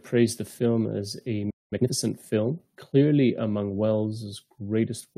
praised the film as a magnificent film, clearly among Welles' greatest